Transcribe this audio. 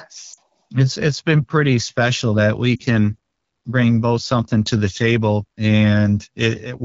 us. It's it's been pretty special that we can bring both something to the table and it, it